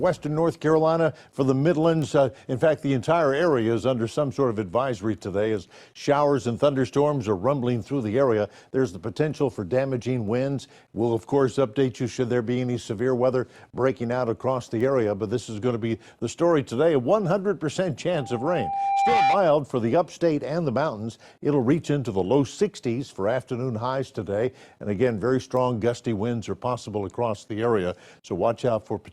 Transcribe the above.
western North Carolina, for the Midlands. Uh, in fact, the entire area is under some sort of advisory today as showers and thunderstorms are rumbling through the area. There's the potential for damaging winds. We'll, of course, update you should there be any severe weather breaking out across the area, but this is going to be the story today. A 100% chance of rain. Still mild for the upstate and the mountains. It'll reach into the low 60s for afternoon highs today. And again, very strong gusty winds are possible across the area, so watch out for